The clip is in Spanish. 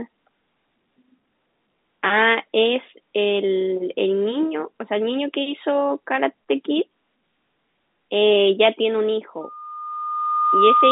Ah, es el, el niño, o sea, el niño que hizo Karate Kid eh, ya tiene un hijo. Y ese